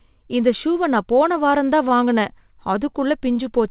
இந்த ஷூவ நான் போன வாரம்தான் வாங்கினேன். அதுக்குள்ள பிஞ்சு